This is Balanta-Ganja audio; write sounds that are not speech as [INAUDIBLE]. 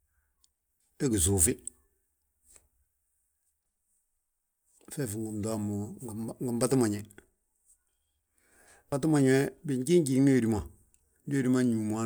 we gí suufi, [HESITATION] ngi mbatumoñe. Mbatumoñi we, binjiŋjiŋni wédi ma, ndi wédi ma ñuumo hani